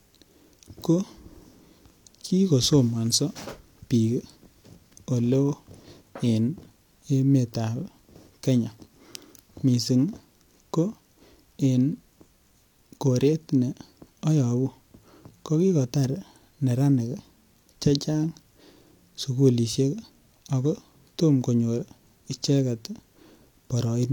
ko ki kosomanso bik oleo en emetab Kenya mising ko en koret ne ayobu ko ki kotar neranik Che Chang sukulisiek ako Tom konyor icheget boroinwek